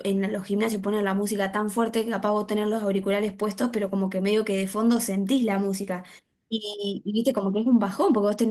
en los gimnasios ponen la música tan fuerte que capaz vos tenés los auriculares puestos, pero como que medio que de fondo sentís la música. Y, y viste, como que es un bajón, porque vos tenés